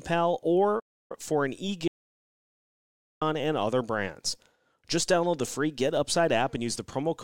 PayPal, or for an e gift Amazon and other brands. Just download the free Get Upside app and use the promo